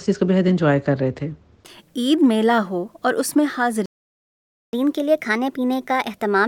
اس چیز کو بےحد انجوائے کر رہے تھے عید میلہ ہو اور اس میں حاضرین کے لیے کھانے پینے کا اہتمام